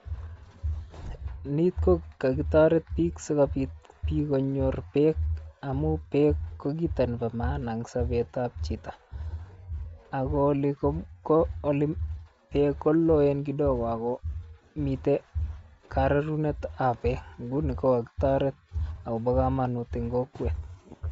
ni kokokitoret biik sikobit biik konyor beek amun beek ko kit nebo maana en sobetab chito ago oli ko oli beek koloen kidogo ogo miten rorunetab beek nguni kokitoret ogo bo komonut en kokwet.